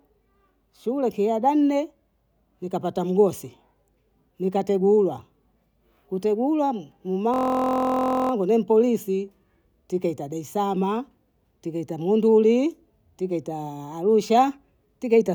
shule kiaba nne, nkapata mgosi, nkateguiwa, kutegulwa mmanga na polisi tiketa daesaama, tiketa monduli, tiketa Arusha, tiketa